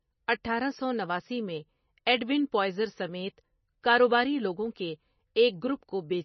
اٹھارہ سو نواسی میں ایڈوِن پوائزر سمیت کاروباری لوگوں کے ایک گروپ کو بیچ